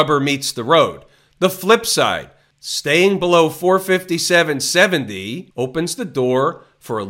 rubber meets the road. The flip side, Staying below 457.70 opens the door for a